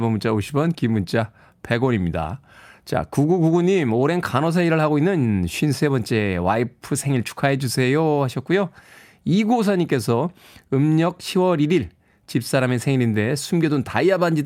문자 50원, 긴 문자 100원입니다. 자, 9999님, 오랜 간호사 일을 하고 있는 53번째 와이프 생일 축하해주세요 하셨고요. 이고사님께서 음력 10월 1일 집사람의 생일인데 숨겨둔 다이아 반지